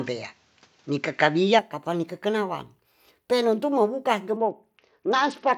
ya nika-kabiya kapan nikekekenawang teilontu mabuka gembok na'as paka